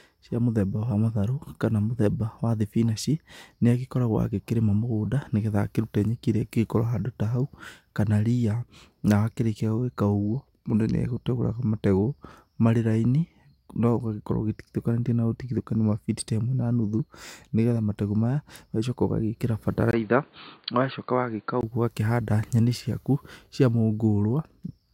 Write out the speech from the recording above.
cia mũthemba wa matharũ, kana mũthemba wa thibinanji nĩ agĩkoragwo agĩkĩrĩma mũgũnda, nĩgetha akĩrũte nyeki ĩrĩa ĩgĩkorwo handũ ta hau kana ria, na akĩrĩkia gwĩka ũgũo mũndũ nĩ agĩtegũraga mategũ marĩ raini no ũgĩkorwo ũtigithũkanĩtie na ũtigĩthũkanu wa biti ta ĩmwe na nuthu, nĩgetha mategũ maya ũgagĩcoka ũgagĩkĩra bataraitha, wacoka wagĩka ũgũo ũgakĩhanda nyeni ciaku cia mũngũrwa